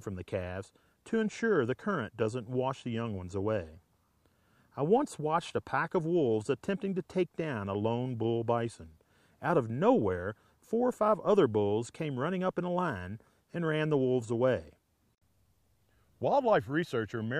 from the calves to ensure the current doesn't wash the young ones away. I once watched a pack of wolves attempting to take down a lone bull bison. Out of nowhere, four or five other bulls came running up in a line and ran the wolves away. Wildlife researcher Mary